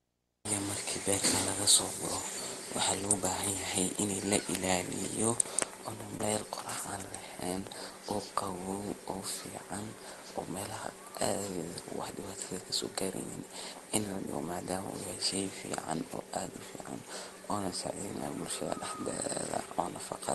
Marki berka lagasoguro waxa lobahanyahay ini lailaliyo oo meel an qorax an eheen oo qawoow oo waxbo kasogareynin madama uu yahay shey uficsn bulshda ona sacideynayo oo nafaqo